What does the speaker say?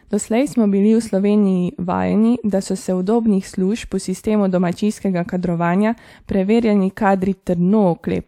Doslej smo bili v Sloveniji vajeni, da so se udobnih služb v sistemu domačijskega kadrovanja preverjeni kadri trdno oklepali.